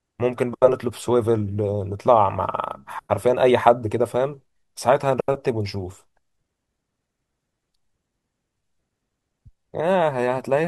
ممكن بقى نطلب سويفل نطلع مع حرفيا اي حد كده فاهم ساعتها نرتب ونشوف آه هي- هتلاقيها